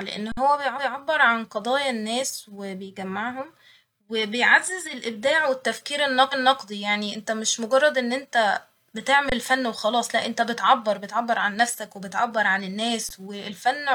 لإن هو بيعبر عن قضايا الناس وبيجمعهم وبيعزز الإبداع والتفكير النقدي يعني انت مش مجرد إن انت بتعمل فن وخلاص لأ انت بتعبر ، بعتبر عن نفسك وبتعبر عن الناس ، والفن